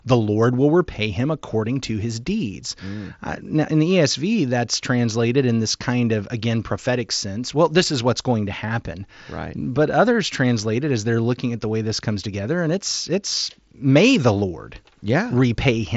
The Lord will repay him according to his deeds. Mm. Uh, now in the ESV that's translated in this kind of again prophetic sense. Well, this is what's going to happen. Right. But others translate it as they're looking at the way this comes together and it's it's may the Lord yeah. repay